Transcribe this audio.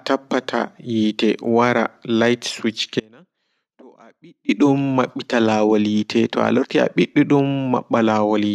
atappa yiite wara light switch dum maɓɓita laawol yiite toa lorti aɓiddi dum maɓɓa laawol